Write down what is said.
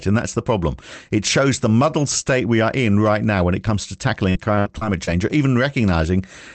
and that's the problem. It shows the muddled state we are in right now when it comes to tackling climate change, or even recognizing